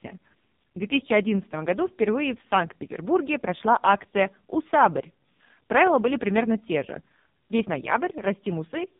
В 2011 году впервые в Санкт-Петербурге прошла акция «Усабрь». Правила были примерно те же. Весь ноябрь растим усы